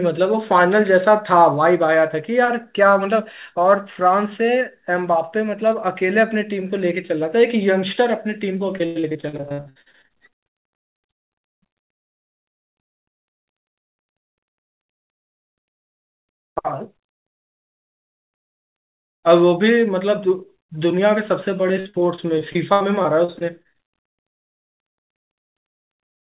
मतलब वो फाइनल जैसा था वाइब आया था कि यार क्या मतलब और फ्रांस से एम्बाप्पे मतलब अकेले अपने टीम को लेके चल रहा था एक यंगस्टर अपनी टीम को अकेले लेके चल रहा था हाँ, अब वो भी मतलब दु, दुनिया के सबसे बड़े स्पोर्ट्स में फीफा में मारा है उसने